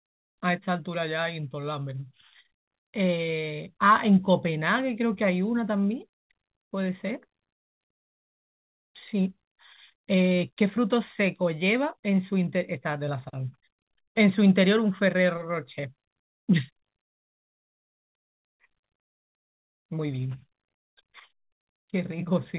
a esta altura ya hay en todos lados, ¿verdad? Eh, ah, en Copenhague creo que hay una también, puede ser. Sí. Eh, ¿qué fruto seco lleva en su interior? Esta de la sal. En su interior un Ferrero Rocher. Muy bien. Qué rico, sí.